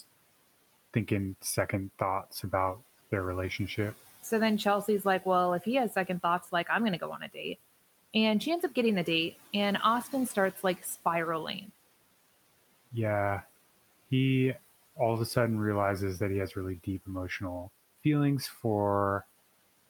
thinking second thoughts about their relationship. So then Chelsea's like, well, if he has second thoughts, like, I'm going to go on a date. And she ends up getting the date, and Austin starts like spiraling. Yeah. He all of a sudden realizes that he has really deep emotional feelings for